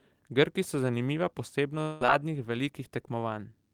Grki so zanimiva posebnost zadnjih velikih tekmovanj.